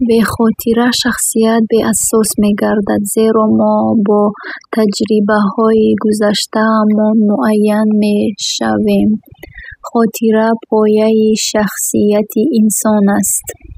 Бе хотира шахсият беасос мегардад, зеро мо бо таҷрибаҳои гузаштаамон муайян мешавем. Хотира пояи шахсияти инсон аст.